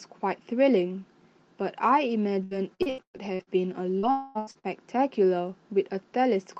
quite thrilling but I imagine IT would have been A lot more spectacular with A telescope